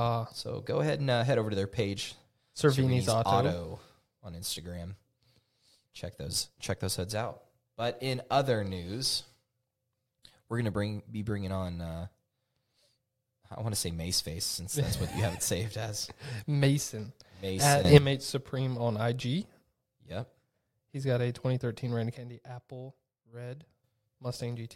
Yeah. So go ahead and uh, head over to their page, Cervini's Auto. Auto. on Instagram. Check those check those hoods out. But in other news, we're going to bring be bringing on. Uh, I want to say Mace Face since that's what you have it saved as. Mason. Mason. at MH Supreme on IG. Yep. He's got a 2013 Rand Candy Apple Red Mustang GT.